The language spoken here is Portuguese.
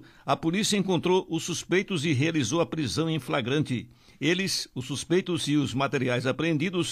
a polícia encontrou os suspeitos e realizou a prisão em flagrante. Eles, os suspeitos e os materiais apreendidos